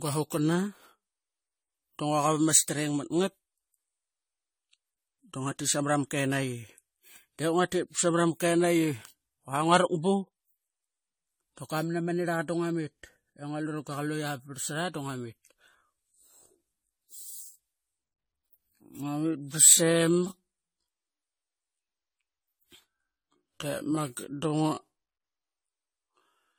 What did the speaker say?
gua hoke kana dunga qap ama stringana matngat dungatit samarama kenayi de nguatti ba samarama kenayi. Qua nguarakbu dap qua manama niraqa danguamit ingualu raguaqa tti ba varsat a dunga mit ngua mit basemak dep manget duqa nguatit dungua